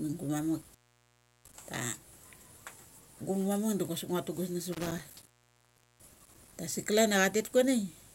su gumamuk. A gu mamuk da gus ngua tu gus nung savtha Dasik kalama cha tet kuenai